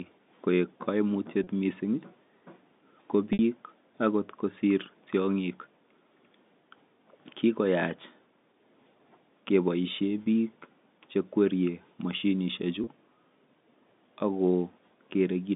nekikoek kaimutiet ko biik akot kosiir tiong"ik. Kikioyach keboisie biik chekwerie mashinishechu akokere kiit